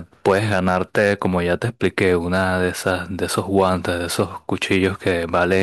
puedes ganarte, como ya te expliqué, una de esas, de esos guantes, de esos cuchillos que valen,